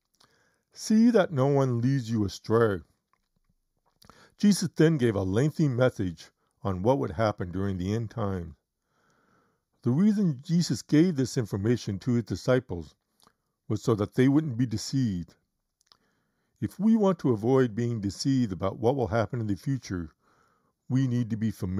See that no one leads you astray. Jesus then gave a lengthy message on what would happen during the end times. The reason Jesus gave this information to his disciples was so that they wouldn't be deceived. If we want to avoid being deceived about what will happen in the future, we need to be familiar